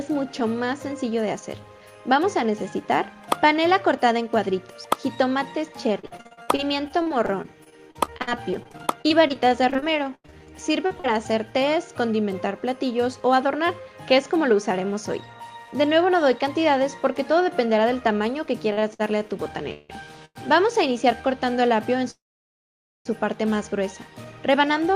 es mucho más sencillo de hacer. Vamos a necesitar panela cortada en cuadritos, jitomates cherries, pimiento morrón, apio y varitas de romero. Sirve para hacer tés, condimentar platillos o adornar, que es como lo usaremos hoy. De nuevo no doy cantidades porque todo dependerá del tamaño que quieras darle a tu botanero. Vamos a iniciar cortando el apio en su parte más gruesa, rebanando